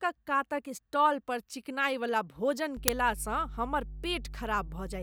कातक स्टाल पर चिकनाइवला भोजन कयलासँ हमर पेट खराब भऽ